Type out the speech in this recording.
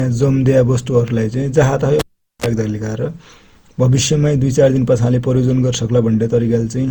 जम्द्या बस्तुहरु लाइ चै जसा तसो राख्दाकिलेखा र भबिस्य माइ दुइ चार दिन पछा ले प्रयोग गर्सक्ला भन्डे तरिका ले चै